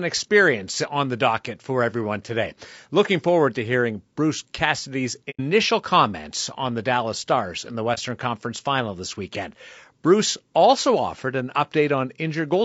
experience on the docket for everyone today. Looking forward to hearing Bruce Cassidy's initial comments on the Dallas Stars in the Western Conference final this weekend. Bruce also offered an update on injured